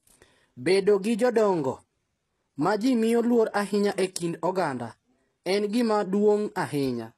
Bedo gi jodongo, ma ji miyo luor ahinya e kind oganda, en gima duong’ ahinya.